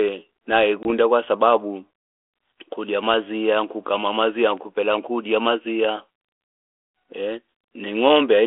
kwa sababu nkulya maziya nkupeleka nkukama maziya indya ni ng'ombe ayino